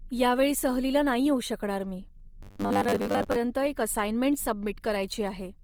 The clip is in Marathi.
यावेळी सहलीला नाही येऊ शकणार मी. मला रविवारपर्यंत एक असाईनमेंट सबमिट करायची आहे.